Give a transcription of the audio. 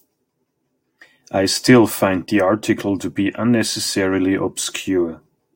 I still find the article to be unnecessarily obscure.